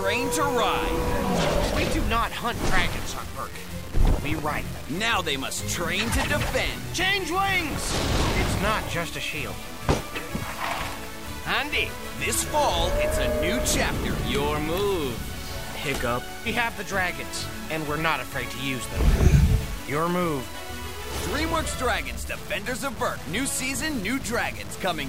train to ride. We do not hunt dragons, Huntberg. We ride them. Now they must train to defend. Change wings! It's not just a shield. Andy! This fall, it's a new chapter. Your move. Hiccup. We have the dragons, and we're not afraid to use them. Your move, DreamWorks Dragons Defenders of Berk. New season, new dragons. Coming